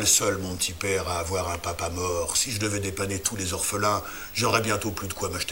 le seul, mon petit père, à avoir un papa mort. Si je devais dépanner tous les orphelins, j'aurais bientôt plus de quoi m'acheter